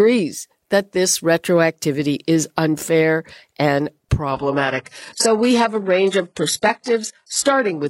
agrees that this retroactivity is unfair and problematic. So we have a range of perspectives, starting